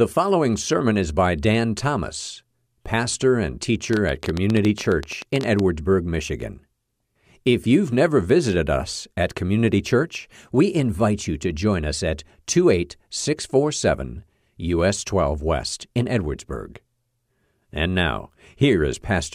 The following sermon is by Dan Thomas, pastor and teacher at Community Church in Edwardsburg, Michigan. If you've never visited us at Community Church, we invite you to join us at 28647 US 12 West in Edwardsburg. And now, here is Pastor